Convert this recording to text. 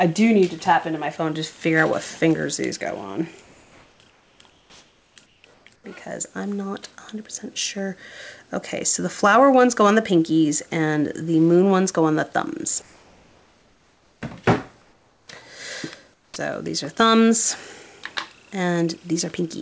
I do need to tap into my phone to figure out what fingers these go on. Because I'm not 100% sure. Okay, so the flower ones go on the pinkies and the moon ones go on the thumbs. So these are thumbs and these are pinkies.